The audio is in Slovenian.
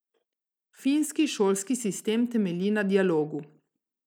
Finski šolski sistem temelji na dialogu.